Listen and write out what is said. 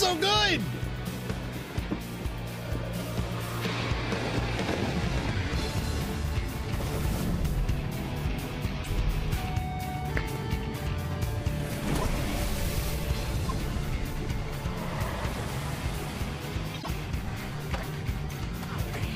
so good!